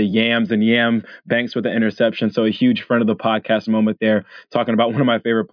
yams and yam banks with the interception. So a huge friend of the podcast moment there, talking about one of my favorite